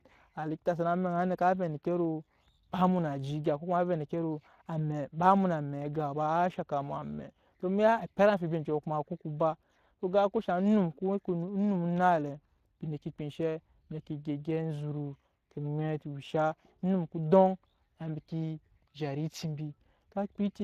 alikifa sana meŋa anet ka rɛ endeke ka na woro ba emu na aji egyap ko kuma ka re endeke kana woro amɛ ba mu na ame egap a shaka mu amme emu na ebet amfibi kyɔ ku ku ba, ku ba ku shaŋ anum ku ku onum onaŋ elɛ embi ki kpa cashɛ embi ne ke jɛ gyep onzuru embi moɛt ewusha onum ko doŋ na embi ke zhat eti mbi emn kpaa eti